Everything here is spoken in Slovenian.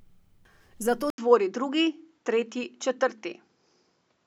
Zato dvori drugi, tretji, četrti.